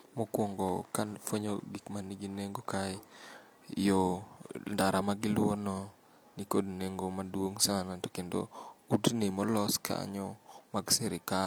Mokuongo ka afuenyo gik man kod nengo, yo ndara magiluwono ni kod nengo maduong' sana. To kendo utni molos kanyo mag sirkal